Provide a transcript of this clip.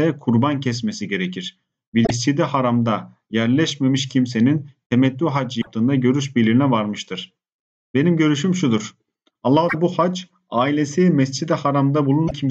kurban kesmesi gerekir. Mescid-i Haram'da yerleşmemiş kimsenin temettü haccı yaptığında görüş birliğine varmıştır. Benim görüşüm şudur. Allahu bu hac ailesi Mescid-i Haram'da kimseye